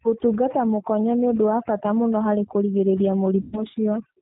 Kũtungata mũkonyo nĩ ũndũ wa bata mũno harĩ kũgirĩrĩria mũrimũ ũcio.